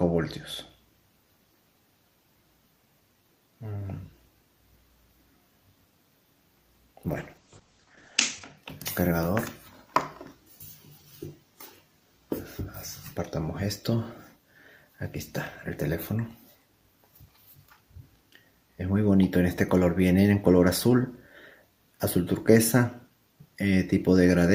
voltios. Mm. Bueno. Cargador. Apartamos esto. Aquí está el teléfono muy bonito en este color. viene en color azul, azul turquesa, tipo eh, tipo degradé.